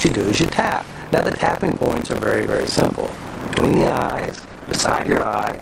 you do is you tap. Now the tapping points are very, very simple. Between the eyes, beside your eye,